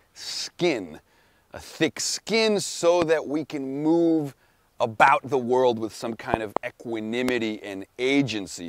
skin. A thick skin so that we can move about the world with some kind of equanimity and agency.